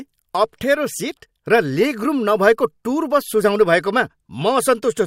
अप्ठेरो seat र legroom नभएको tour bus सुझाउनुभएकोमा म असन्तुष्ट